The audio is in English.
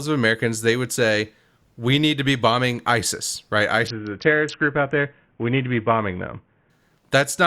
of Americans, they would say we need to be bombing ISIS, right? ISIS is a terrorist group out there. We need to be bombing them. That's